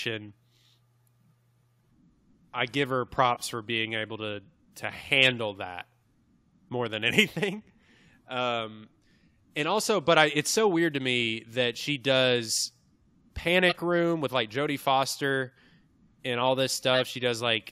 I give her props for being able to to handle that more than anything. Um, and also, but I, it's so weird to me that she does Panic Room with like Jodie Foster and all this stuff. She does like